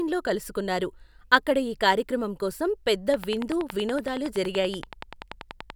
కలుసుకున్నారు, అక్కడ ఈ కార్యక్రమం కోసం పెద్ద విందు, వినోదాలు జరిగాయి.